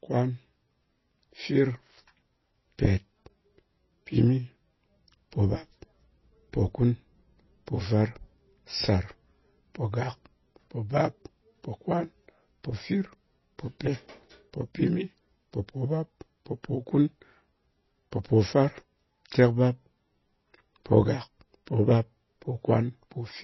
kwan, fir, pèt, pimi, ɓòbap, pòkun, pòfar, sàr. Pògàk, pobap, pokwan, pofir, popèt, popimi, poɓòbap, popòkun, popofar, tekbap. Pogàk, pobap, pokwan, popofir,